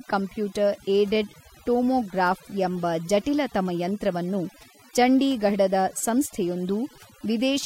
computer aided tomograph ಎಂಬ ಜಟಿಲತಮ ಯಂತ್ರವನ್ನು ಚಂಡೀಘಡದ ಸಂಸ್ಥೆಯೊಂದು ವಿದೇಶೀ